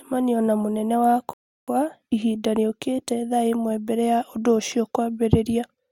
mũcemanio na mũnene wakwa ihinda rĩũkĩte thaa ĩmwe mbere ya ũndũ ũcio kwambĩrĩria